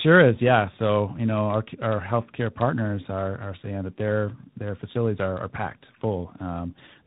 sure is, yeah. So you know, our, our healthcare partners are, are saying that their their facilities are, are packed full. Um,